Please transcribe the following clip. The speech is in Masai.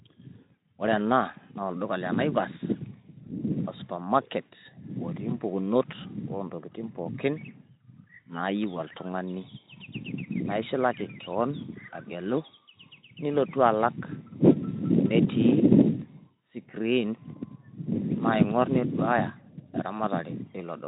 Ore ena naa olduka le Naivas o supermarket otii mpukunot oo ntokitin pookin naayieu oltung`ani. Naa ishilaki kewon agelu nilotu alak netii screens naing`orr neduaya eramatare ilo